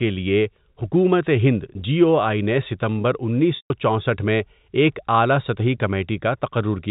کے لیے، حکومت ہند جی او آئی نے ستمبر انیسو چوسٹھ میں ایک اعلیٰ سطحی کمیٹی کا تقرر